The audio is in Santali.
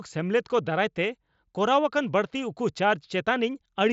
ᱥᱮᱢᱞᱮᱫ ᱠᱚ ᱫᱟᱨᱟᱭᱛᱮ ᱠᱚᱨᱟᱣ ᱟᱠᱟᱱ ᱵᱟᱹᱲᱛᱤ ᱩᱠᱩ ᱪᱟᱨᱡ ᱪᱮᱛᱟᱱᱤᱧ ᱟᱹᱲᱤᱥ